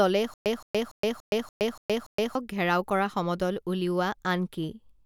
দলে ঘেৰাও কৰা সমদল উলিওৱা আনকি